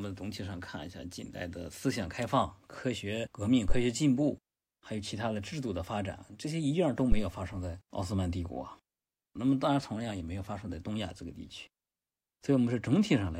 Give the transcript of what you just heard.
们总体上看一下近代的思想开放、科学革命、科学进步。还有其他的制度的发展，这些一样都没有发生在奥斯曼帝国。那么，当然同样也没有发生在东亚这个地区。所以，我们是整体上来